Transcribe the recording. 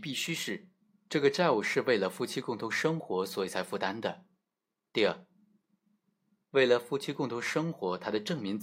必须是这个债务是为了夫妻共同生活所以才负担的。第二，为了夫妻共同生活，他的证明